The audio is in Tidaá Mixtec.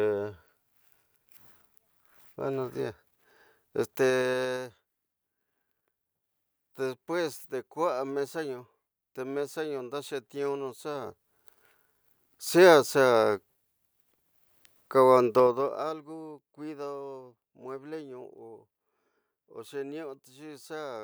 dua, despues te kusa mesa ñu xe mesa ñu ñda xetivuxu sea xa kawa ndodo algu kurdo mueble o xeniuxi xa